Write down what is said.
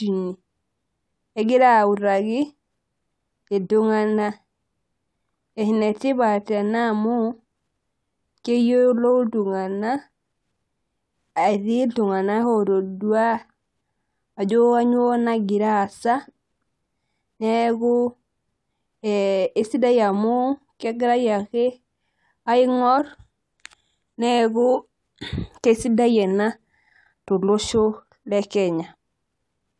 mashini. Egira autaki, iltung'anak. Enetipat ena amu keyiolou iltung'anak, etii iltung'anak otodua ajo kanyioo nagira aasa, neeku esidai amu kegirai ake aing'or, neeku kesidai ena tolosho le Kenya.